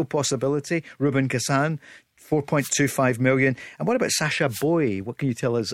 possibility. Rubin Kazan. 4.25 million. And what about Sacha Boey? What can you tell us